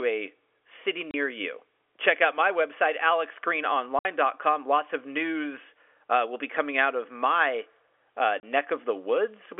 a city near you. Check out my website, alexgreenonline.com. Lots of news uh, will be coming out of my uh, neck of the woods, we